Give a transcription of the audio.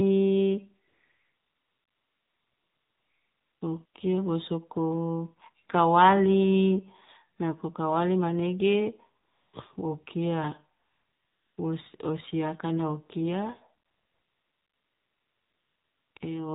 o kia bosoko kawali, nako kawali manege wo kia wos wosi akana o kia